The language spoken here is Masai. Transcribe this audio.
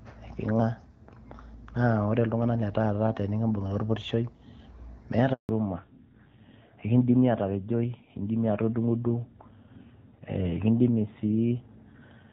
eikinga naa ore ltunganak le taata peibung orpurishoi meeta huruma ,enkidimi atapejoi, ekidimi atudung, enkindimi sii